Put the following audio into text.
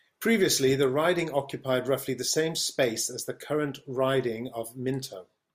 Previously, the riding occupied roughly the same space as the current riding of Minto.